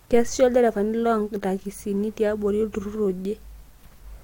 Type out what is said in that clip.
Keesisho lderefani loo ntakisini tiabori olturrur oje